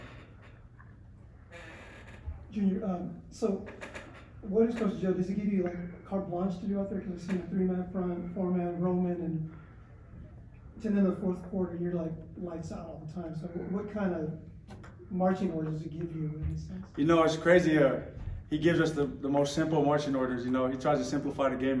Junior, um, so what is Coach Joe? Does he give you like carte blanche to do out there? Because I've seen a three-man front, four-man Roman, and then in the fourth quarter you're like lights out all the time. So what kind of marching orders does he give you in this sense? You know, it's crazy. Uh, he gives us the, the most simple marching orders. You know, he tries to simplify the game